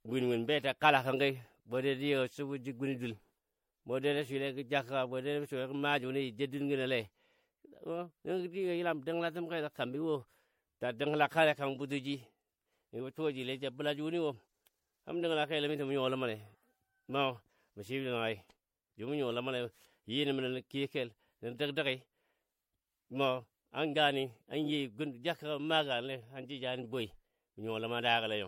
win win beti kala kənki bwe dadiya a swibɔ jə guni dəl bwe dadiya gɔ swile gə ja kəka bwe dadiya swile gə maa juni ja jou dungɔno lei wo nəngɔ digɔ yilam dənglatəm kelɔ kambi wo ja dənglakale a kang butoji nəngɔ bə suwa jile ja bəla juniwo namu dəngla kele miso mu yuwa ləma le, mɔ mə swibɔ dəngli ju ma nyuwa ləma lei nə nyi nəɓɔ mɔ nən kiyo kel nən dəgdəgɨ mɔ a gani an yei bə gun bə ja kəka bə maa gani le an jəjalən mɔ boi mɔ nyuwa ləma dagəle nyo